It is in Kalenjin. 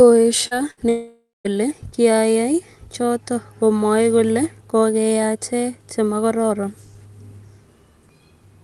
Koesha kole kiayay choto komwae kole kokeyache chemokororon.